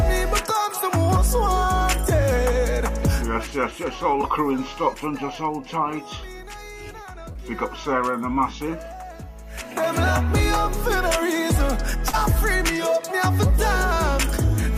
Just, just, all the crew in Stockton, just hold tight. Big up Sarah and the Massive. Them lock me up for no reason. Just free me up, me have a tank.